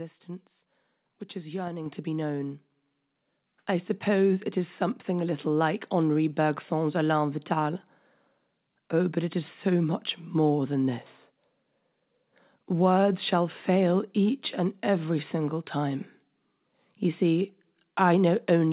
existence, which is yearning to be known. I suppose it is something a little like Henri Bergson's élan vital. Oh, but it is so much more than this. Words shall fail each and every single time. You see, I know only